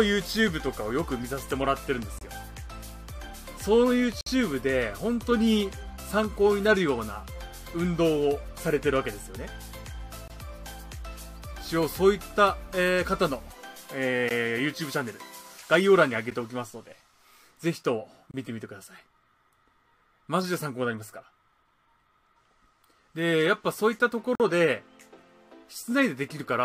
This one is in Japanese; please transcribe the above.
YouTube とかをよく見させてもらってるんですよ。その YouTube で本当に参考になるような運動をされてるわけですよね。一応そういった、えー、方の、えー、YouTube チャンネル、概要欄に上げておきますので、ぜひと見てみてください。マジで参考になりますから。で、やっぱそういったところで、室内でできるか